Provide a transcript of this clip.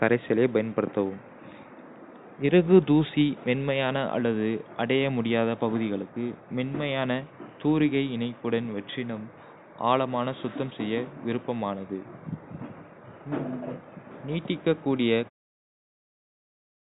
கரைசலை பயன்படுத்தவும். இறகு தூசி (மென்மையான அல்லது அடைய முடியாத பகுதிகளுக்கு. மென்மையான தூரிகை இணைப்புடன் வெற்றிடம் ஆழமான சுத்தம் செய்ய விருப்பமானது. நீட்டிக்கக்கூடிய கைப்பிடியுடன் கூடிய